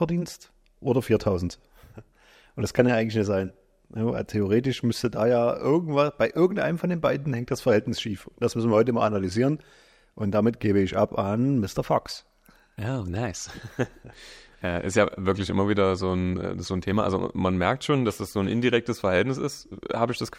verdienst oder 4000. Und das kann ja eigentlich nicht sein. theoretisch müsste da ja irgendwas, bei irgendeinem von den beiden hängt das Verhältnis schief. Das müssen wir heute mal analysieren. Und damit gebe ich ab an Mr. Fox. oh, nice. ja, ist ja wirklich immer wieder so ein, äh, so ein Thema. Also man merkt schon, dass das so ein indirektes Verhältnis ist, habe ich das